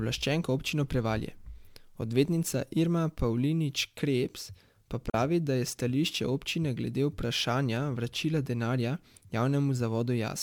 Pooblaščenka Občine Prevalje, odvetnica Irma Pavlinič Krebs, pa pravi, da je stališče občine glede vprašanja vračila denarja javnemu zavodu